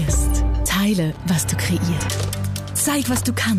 servierst. Teile, was du kreierst. Zeig, was du